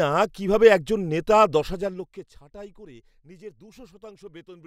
না কিভাবে একজন নেতা দশ হাজার লোককে ছাঁটাই করে নিজের দুশো শতাংশ বেতন